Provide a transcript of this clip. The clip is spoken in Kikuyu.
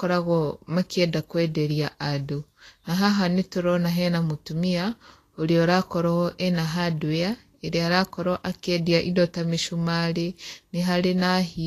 makoragwo makĩenda kwenderia andũ. Na haha nĩ tũrona hena mũtumia, ũrĩa ũrakorwo ena hardware, ĩrĩa arakorwo akĩendia indo ta mĩcumarĩ, nĩ harĩ na hiũ,